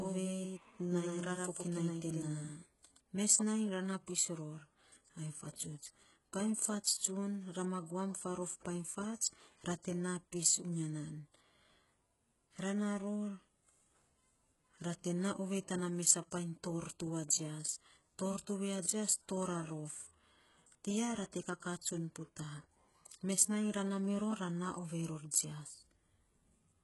ovei nainy fokinai te naa, mes nainy, ra naa pis ror painy fats tsun, ra ma gumam faarof painy fats. Ra te naa fis uya nan. Ra naa ror, ra te naa ovei tana mes a painy toor tuwa jias, toor a rof. Tiya ra te kakaa tsun peto. Mes nainy na naa miro, ra naa ovei ror jias.